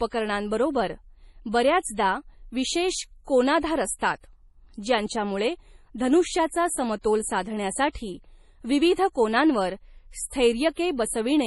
उपकरणांबरोबर बर्याचदा विशेष कोनाधार असतात, ज्यांच्यामुळे, धनुष्याचा समतोल साधण्यासाठी, विविध कोनांवर स्थैर्यके बसविणे